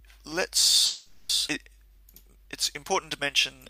let's. It, it's important to mention